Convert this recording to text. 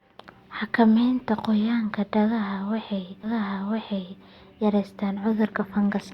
Xakamaynta qoyaanka daaqa waxay yaraysaa cudurada fangas.